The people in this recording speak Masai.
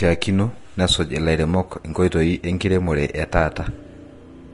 keishaakino nesuj ilairemok inkoitoi enkiremore e taata